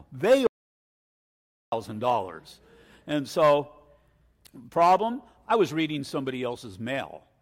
They thousand dollars, and so problem I was reading somebody else's mail.